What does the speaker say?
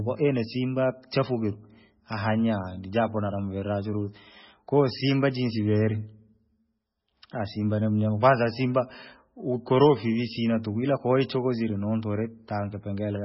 kwaine samba chafugirwe. nyaari japo nala mvira zururi, ko simba jinsi veeri, samba ni mnyama kwanza samba, ukorofi vi isina tuku ila koichokozire nontu ivire tanga kipengele